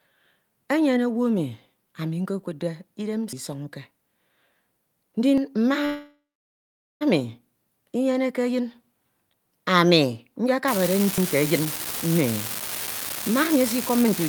Enyene owu emi nkekudde idem nsie isonke. Ndin mma enu inyeneke eyin. ami nyekabade ntie nte eyin nno e mma emi esikọm min tutu, eye inyuñ isesieke,